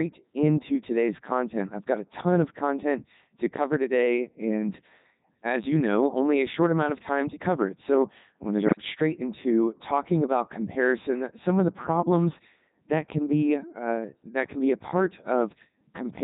into today's content. I've got a ton of content to cover today, and as you know, only a short amount of time to cover it. So I want to jump straight into talking about comparison, some of the problems that can be uh, that can be a part of